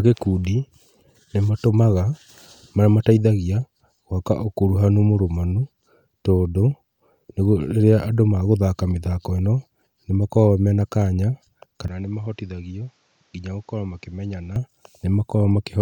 gĩkundi nĩmatũmaga, nĩmateithagia gwaka ũkuruhanu mũrũmanu tondũ rĩrĩa andũ magũthaka mĩthako ĩno nĩmakoro mena kanya kana nĩmahotithagio nginya gũkorwo makĩmenyana, nĩmakoro